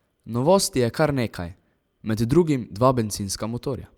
Novosti je kar nekaj, med drugim dva bencinska motorja.